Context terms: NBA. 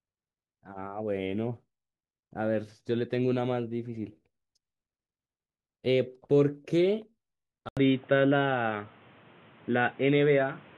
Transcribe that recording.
Ah, bueno, a ver, yo le tengo una más difícil. Eh, ¿por qué ahorita la La NBA,